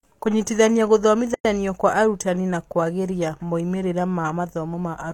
Kũnyitithania gũthomithanio kwa arutani na kũagĩria moimĩrĩra ma mathomo ma